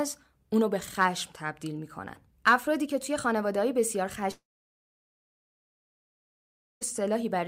اونو به خشم تبدیل میکنن افرادی که توی خانواده های بسیار خشنی سلاحی برای